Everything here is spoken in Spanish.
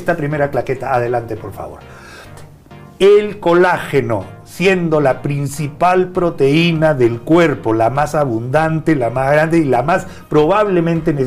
esta primera claqueta. Adelante, por favor el colágeno, siendo la principal proteína del cuerpo, la más abundante, la más grande y la más probablemente